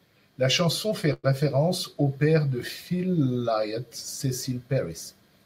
La chanson fait référence au père de Phil Lynott, Cecil Parris.